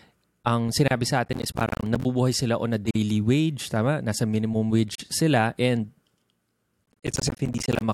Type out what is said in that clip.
ang sinabi sa atin is parang nabubuhay sila on a daily wage, tama? Nasa minimum wage sila and it's as if hindi sila